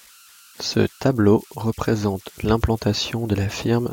Ce tableau représente l'implantation de la firme